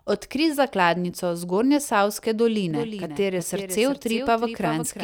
Odkrij zakladnico Zgornjesavske doline, katere srce utripa v Kranjski